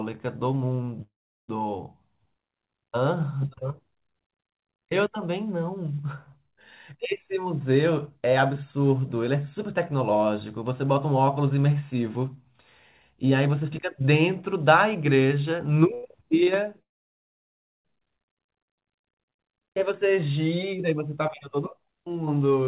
do mundo. Aham. Eu também não. Esse museu é absurdo, ele é super tecnológico. Você bota um óculos imersivo e aí você fica dentro da igreja num dia. E aí você gira e você tá vendo todo mundo